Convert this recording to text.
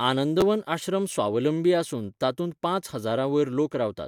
आनंदवन आश्रम स्वावलंबी आसून तातूंत पांच हजारां वयर लोक रावतात.